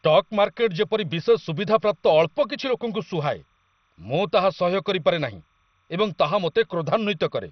stock market ଯେପରି ବିଶେଷ ସୁବିଧାପ୍ରାପ୍ତ ଅଳ୍ପ କିଛି ଲୋକଙ୍କୁ ସୁହାଏ, ମୁଁ ତାହା ସହ୍ୟ କରିପାରେ ନାହିଁ ଏବଂ ତାହା ମୋତେ କ୍ରୋଧାନ୍ୱିତ କରେ